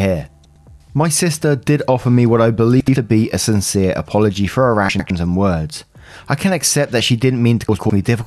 hear. My sister did offer me what I believe to be a sincere apology for her actions and words. I can accept that she didn't mean to cause me